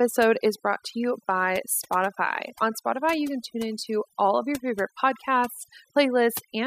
episode is brought to you by Spotify. On Spotify, you can tune into all of your favorite podcasts, playlists, and